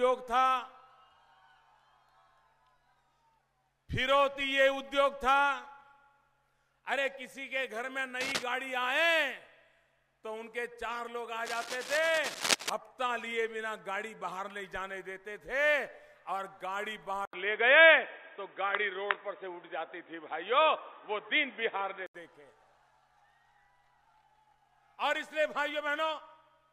उद्योग था फिरौती ये उद्योग था अरे किसी के घर में नई गाड़ी आए तो उनके चार लोग आ जाते थे हफ्ता लिए बिना गाड़ी बाहर नहीं जाने देते थे और गाड़ी बाहर ले गए तो गाड़ी रोड पर से उठ जाती थी भाइयों वो दिन बिहार ने देखे और इसलिए भाइयों बहनों